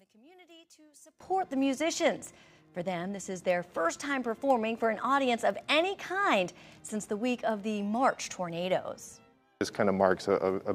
the community to support the musicians. For them, this is their first time performing for an audience of any kind since the week of the March tornadoes. This kind of marks a, a